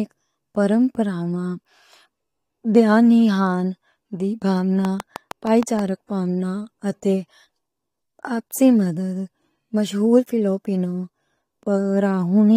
روایتاں، بیانیہان دی بھاونا، پائچارک پانا اتے۔ آپس وچ مدد مشہور فلپائینی مہمان